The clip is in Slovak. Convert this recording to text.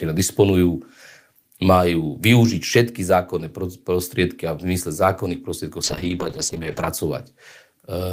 disponujú, majú využiť všetky zákonné prostriedky a v mysle zákonných prostriedkov sa hýbať a s nimi aj pracovať. E,